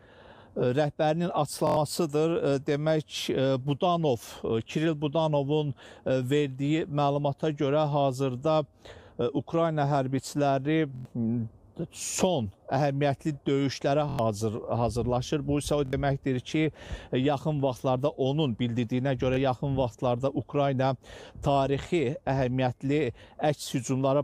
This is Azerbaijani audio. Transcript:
E, rəhbərinin açıqlamasıdır. E, demək e, Budanov, Kiril Budanovun verdiyi məlumata görə hazırda Ukrayna hərbiçiləri son əhəmiyyətli döyüşlərə hazır hazırlaşır. Bu isə o deməkdir ki, yaxın vaxtlarda onun bildirdiyinə görə yaxın vaxtlarda Ukrayna tarixi əhəmiyyətli əks hücumlara